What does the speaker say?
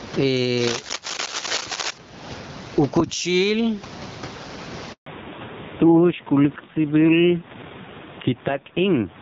ukuuchil tu'ux kuluk'sib'il kitak'in,